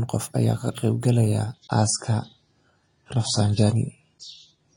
qof ayaa ka qeyb galaya aaska Rafsanjani